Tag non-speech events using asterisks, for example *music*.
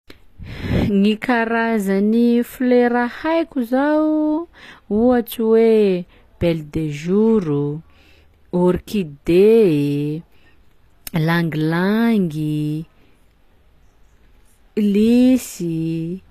*noise* Gny karazan'ny folera haiko zao: ohatsy hoe belle de jour, orchidée, ylang-ylang i, lys i.